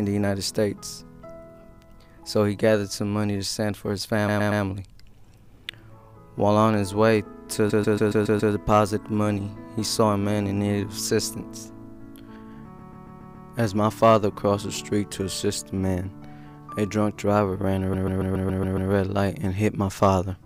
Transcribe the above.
the United States. So he gathered some money to send for his family. While on his way to deposit money, he saw a man in need of assistance. As my father crossed the street to assist the man, a drunk driver ran a red light and hit my father,